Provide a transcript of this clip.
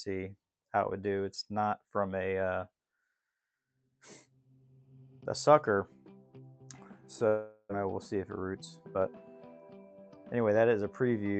see how it would do. It's not from a uh, a sucker, so know. We'll see if it roots. But anyway, that is a preview